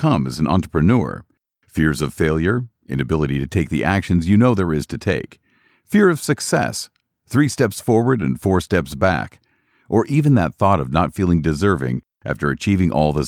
as an entrepreneur fears of failure, inability to take the actions you know there is to take, fear of success, three steps forward and four steps back, or even that thought of not feeling deserving after achieving all the